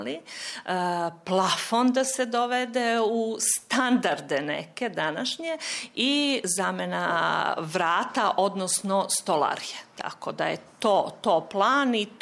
e, plafon da se dovede u standarde neke današnje i zamena vrata, odnosno stolarije. Tako da je to, to plan i to